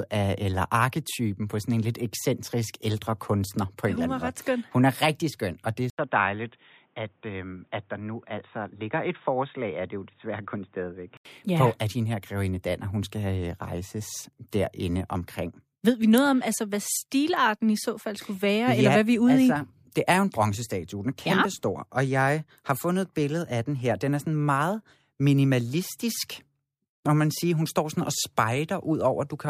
af, eller arketypen på sådan en lidt ekscentrisk ældre kunstner på en eller anden Hun er ret skøn. Hun er rigtig skøn, og det er så dejligt, at, øhm, at der nu altså ligger et forslag, er det jo desværre kun stadigvæk, ja. på at hende her grevinde Dan, hun skal øh, rejses derinde omkring. Ved vi noget om, altså, hvad stilarten i så fald skulle være, ja, eller hvad vi er ude altså, i? det er jo en bronzestatue. Den er kæmpestor. Ja. Og jeg har fundet et billede af den her. Den er sådan meget minimalistisk. Når man siger, hun står sådan og spejder ud over. Du kan